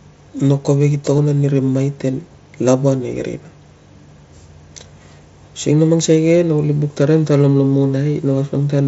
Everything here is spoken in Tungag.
no kovek i togon ani ri maiten lava nei rina, using no mang sikei a igenen no kuli buk taraim ta lomlomonai, no asuang ta